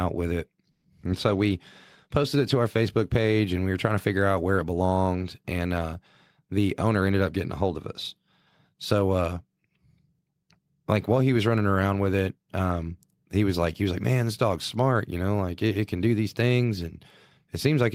out with it, and so we posted it to our Facebook page, and we were trying to figure out where it belonged, and uh, the owner ended up getting a hold of us, so uh, like while he was running around with it. Um, he was like, he was like, man, this dog's smart, you know, like it, it can do these things, and it seems like